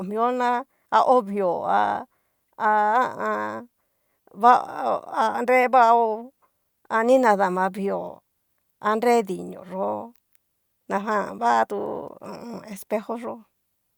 mio na a ovio, ha ha a an. va ho a nrevaho ani nadama vio, a nre dinio yó, najan va tu ha a an espejo yó.